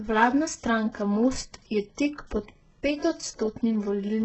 Vladna stranka Most je tik pod petodstotnim volilnim